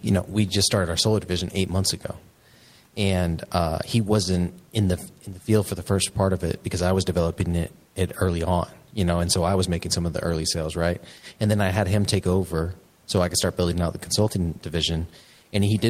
you know, we just started our solar division eight months ago, and uh, he wasn't in the in the field for the first part of it because I was developing it it early on, you know, and so I was making some of the early sales, right? And then I had him take over so I could start building out the consulting division, and he did